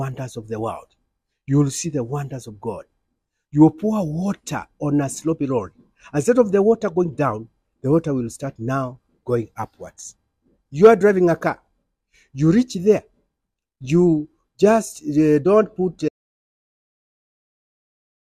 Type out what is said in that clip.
wonders of the world. You'll see the wonders of God. You pour water on a slopy road. Instead of the water going down, the water will start now going upwards. You are driving a car. You reach there. You just uh, don't put